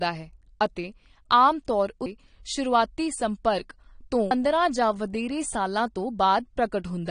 ਹੈ ਅਤੇ ਆਮ ਤੌਰ ਉੱਤੇ ਸ਼ੁਰੂਆਤੀ ਸੰਪਰਕ ਤੋਂ ਪੰਦਰਾਂ ਜਾਂ ਵਧੇਰੇ ਸਾਲਾਂ ਤੋਂ ਬਾਅਦ ਪ੍ਰਗਟ ਹੁੰਦਾ